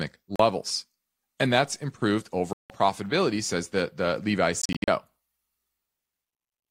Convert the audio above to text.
levels. And that's improved overall profitability, says the, the Levi CEO.